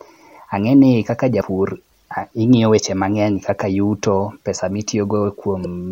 Ang'eni kaka japur, ing'iyo weche mang'eny kaka yuto, pesa mitiyogo kuom